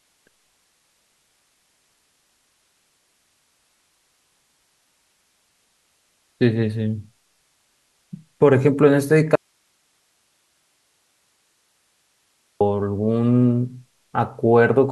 Sí, sí, sí. Por ejemplo, en este o algún acuerdo